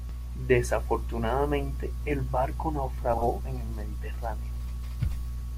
Desafortunadamente el barco naufragó en el Mediterráneo.